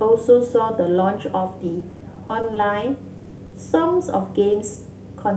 also saw the launch of the online Songs of Games